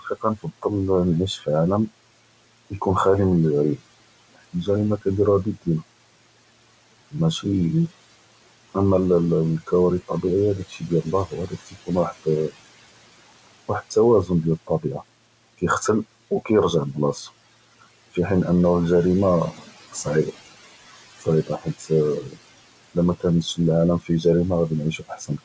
פַּאלְחַקִיקָה נַפְדֶּל נְעִיש פַּעָאלֶם יְכוּן חָ'אלִי מִן אֶל-גַּרִימָה, כָּאנְדִירוּהָא בִּידִינָא, מְשִי, אַמָּא אֶל-כַּוָארֶת אֶל-טַבִּיעִיָה דַאק שִי דִיָאל אַלְלָה וְהָדָאכּ תִּיכּוּן וָחֵד אֶתְּ-תַּוָאזוּן דִיָאל אֶטְ-טַבִּיעָה כַּאיְכְּתַל וְכַּיְרְגַ'ע לִבְּלָאסְתוּ, פַּחִין אֶנָּא אֶל-גַּרִימָה צָעִיבָה, צָעִיבָה חִית אִלָא כָּאן מָא כָּאנְש אֶל-עָאלֶם פִיה אֶל-גַּרִימָה עְ'אדִי נְעִישוּ אַחְסָן.